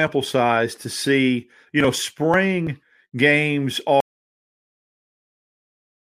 sample size to see, you know, spring games are